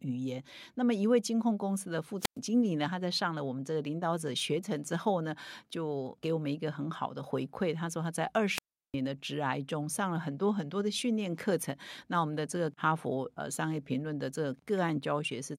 语言。那么一位金控公公司的副经理呢，他在上了我们这个领导者学成之后呢，就给我们一个很好的回馈。他说他在二十年的职涯中上了很多很多的训练课程。那我们的这个哈佛呃商业评论的这个个案教学是